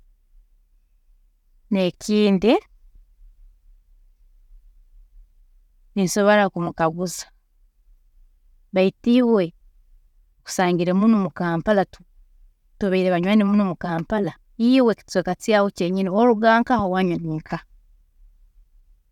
n'ekindi ninsobola kumukaguza, baitu iwe nkusangire munu mu kampala, tubiire banywaani muno mu kampala iwe ekicweeka kyawe kyenyini oruga nkaha owanyu niho nkaha,